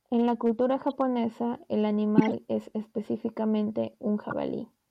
En la cultura japonesa, el animal es específicamente un jabalí.